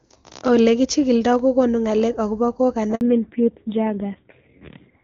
Ole kichig'ildoi kokonu ng'alek akopo kokanomin Peutz jeghers